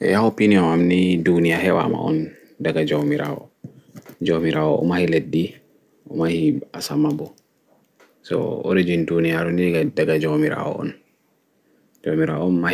Eeh ha opinion am ni ɗuniya heɓama on ɗaga jaumiraawo jaumiraawo o mahi leɗɗi o mahi